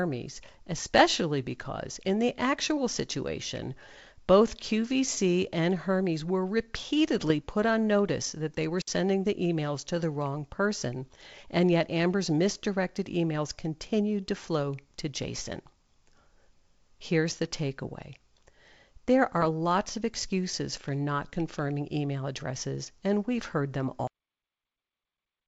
Hermes, especially because, in the actual situation, both QVC and Hermes were repeatedly put on notice that they were sending the emails to the wrong person, and yet Amber's misdirected emails continued to flow to Jason. Here's the takeaway there are lots of excuses for not confirming email addresses, and we've heard them People